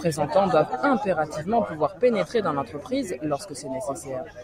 représentants doivent impérativement pouvoir pénétrer dans l’entreprise lorsque c’est nécessaire.